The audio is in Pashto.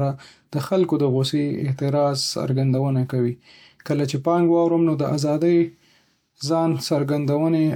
د خلکو د غوسې او اعتراض څرګندونه کوي. کله چې پانک واورم، نو د ازادۍ، ځان څرګندولو،